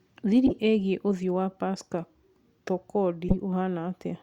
thĩrĩ ĩigĩe ũthiũ wa Pascal Tokodi ũhana atĩa